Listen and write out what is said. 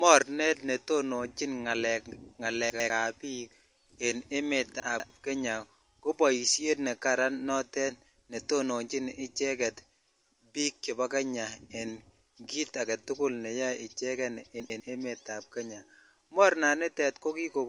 mornet netononchin ng'alekab biik en emetab kenya ko boishet nekaran notet netononchin icheket biik chebo Kenya en kiit aketukul neyoe icheken en emetab Kenya, mornaniton ko kii